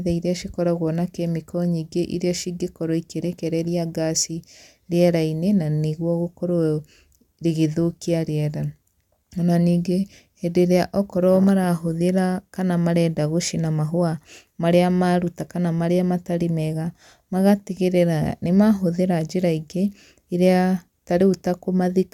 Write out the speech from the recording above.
iria ikoragwo na kemiko nyingĩ iria ingĩkorwo ikĩrekereria ngaci rĩera-inĩ na nĩguo gũkorwo rĩgĩthokia rĩera, ona ningĩ hĩndĩ ĩrĩa okorwo marahũthĩra kana marenda gũcina mahũa marĩa maruta kana marĩa matarĩ mega magatigĩrĩra nĩ mahũthĩra njĩra ingĩ iria ta rĩu kũmathika